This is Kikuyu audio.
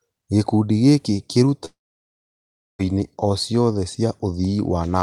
Gĩkundi gĩkĩ kĩrutaga icigo-inĩ o cĩothe cĩa ũthii wa na